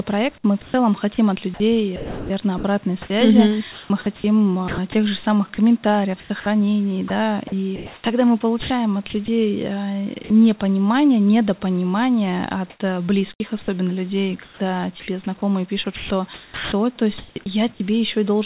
проект, мы в целом хотим от людей, а, наверное, обратной связи. Mm-hmm. Мы хотим а, тех же самых комментариев, сохранений, да, и когда мы получаем от людей а, непонимание, недопонимание от близких, особенно людей, когда тебе знакомые пишут, что что, то есть я тебе еще и должен